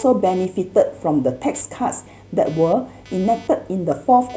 benefit from the tax cuts that were enact in the fourth